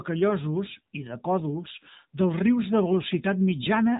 rocallosos i de còdols dels rius de velocitat mitjana